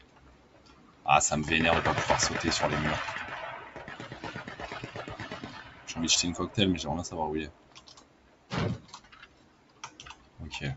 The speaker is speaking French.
Ah, ça me vénère de pas pouvoir sauter sur les murs. J'ai envie de jeter une cocktail, mais j'aimerais bien savoir où il est. Ok.